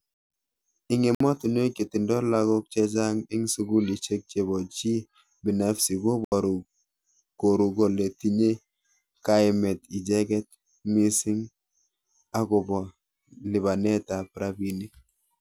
Ing emotunwek che tindoi lagok chechang ing sukulishek chepo chii binafsi koporu koru kole tinye kaimet icheket misingb akopo lipanet ap rapinik.